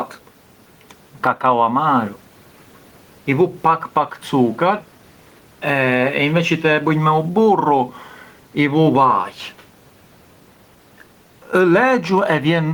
cacao amaro, i vu pak pak cukar e inveci të e bunj me u burru i vu vaj, ë lexhu e